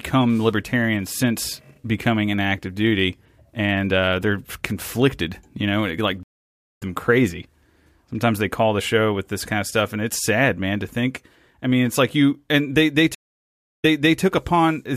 become libertarians since becoming an active duty, and uh, they're conflicted. You know, and it like them crazy. Sometimes they call the show with this kind of stuff, and it's sad, man, to think. I mean, it's like you and they they took upon. This